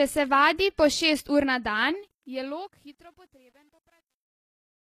Če se vadi po šest ur na dan, je lok hitro potreben popravila.